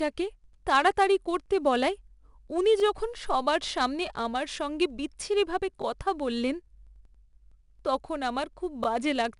তাড়াতাড়ি করতে বলায় উনি যখন সবার সামনে আমার সঙ্গে বিচ্ছিরিভাবে কথা বললেন, তখন আমার খুব বাজে